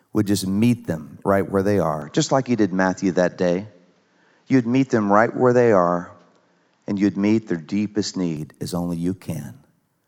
would just meet them right where they are, just like you did Matthew that day. You'd meet them right where they are and you'd meet their deepest need as only you can.